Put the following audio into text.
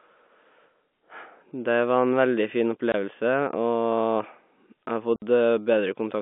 Det var en veldig fin opplevelse, og jeg har fått bedre kontakt